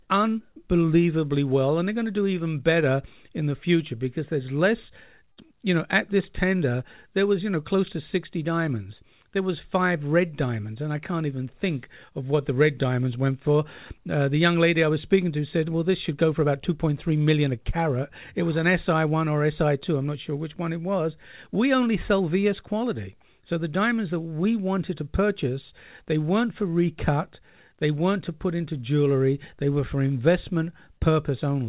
unbelievably well and they're going to do even better in the future because there's less you know, at this tender, there was, you know, close to 60 diamonds. There was five red diamonds, and I can't even think of what the red diamonds went for. Uh, the young lady I was speaking to said, well, this should go for about 2.3 million a carat. It was an SI1 or SI2. I'm not sure which one it was. We only sell VS quality. So the diamonds that we wanted to purchase, they weren't for recut. They weren't to put into jewellery, they were for investment purpose only.